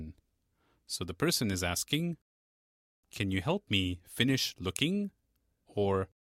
So the person is asking, Can you help me finish looking? Or